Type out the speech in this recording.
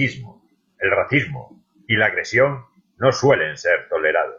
sexismo, el racismo y la agresión no suelen ser tolerados.